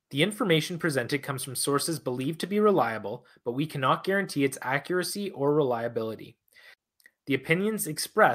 The information presented comes from sources believed to be reliable, but we cannot guarantee its accuracy or reliability. The opinions expressed